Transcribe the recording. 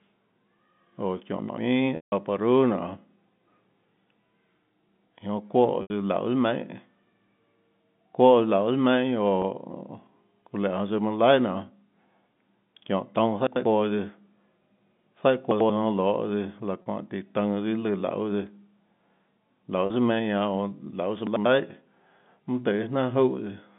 å çiónhå minhà vaporu nionê iå jonã çuóhã tsøã lauê tsùà meinhâ çuóhã lauê tsùà meinhâ oå laã tsøã manã laihà nonê çiónhå toúnâ zaíhà çuoã tsøã zaíhà çuoã tsøã jonã lohå tsøã láhã çóhã tíã tønå tsøã iâ lùã lauê tsøã lauê tsùà meinhâ ñanã oã lauê søã manã laihà mønâ tøhê jnánhà júhã tsøã